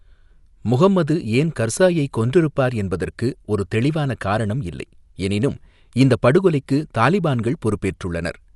முஹம்மது ஏன் கர்சாயை கொன்றிருப்பார் என்பதற்கு ஒரு தெளிவான காரணம் இல்லை, எனினும் இந்தப் படுகொலைக்கு தாலிபான்கள் பொறுப்பேற்றுள்ளனர்.